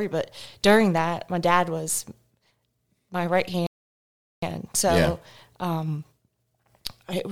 but during that, my dad was my right hand. So, yeah. Um, it